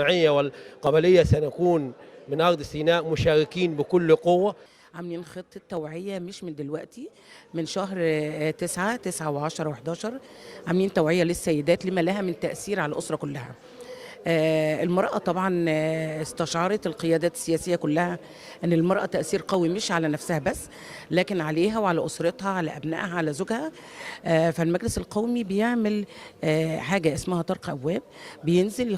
والقبلية سنكون من أرض سيناء مشاركين بكل قوة عاملين خطه توعيه مش من دلوقتي من شهر 9 9 و10 و11 عاملين توعيه للسيدات لما لها من تاثير على الاسره كلها آه، المرأة طبعا آه، استشعرت القيادات السياسية كلها أن المرأة تأثير قوي مش على نفسها بس لكن عليها وعلى أسرتها على أبنائها على زوجها آه، فالمجلس القومي بيعمل حاجة اسمها طرق أبواب بينزل